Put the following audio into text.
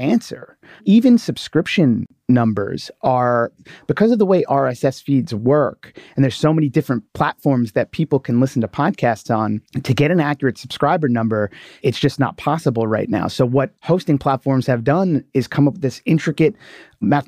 answer. Even subscription numbers are, because of the way RSS feeds work, and there's so many different platforms that people can listen to podcasts on, to get an accurate subscriber number, it's just not possible right now. So, what hosting platforms have done is come up with this intricate